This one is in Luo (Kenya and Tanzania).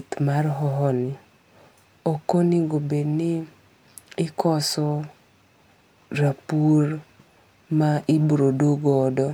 mar hoho ni ok onego bed ni ikoso rapur ma ibiro do godo